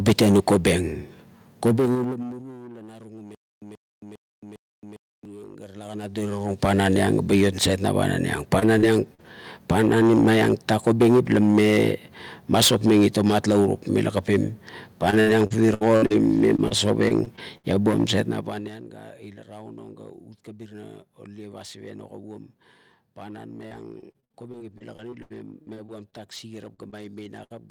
obitenung kobeng. Kobeng ula muru la tume narung ume durieng ga tulakan adurerung panan iang, eba iot nasait na panan iang, panan maiang tatak kobengip la mame ma sapmeng it tomat naurup, mila kapim, panan iang pivirago la ime masapieng iabuam nasait na panan ga ila raun ong ga ut kabiranga un pasip ieng o kuguom. Panan maiang kobengip mila kanim la mame meabun tatak sigarap ga ma-ie me nakap